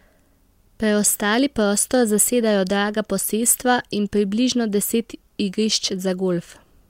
Preostali prostor zasedajo draga posestva in približno deset igrišč za golf.